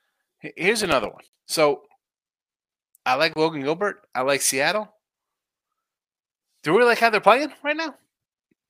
Here's another one. So I like Logan Gilbert. I like Seattle. Do we like how they're playing right now?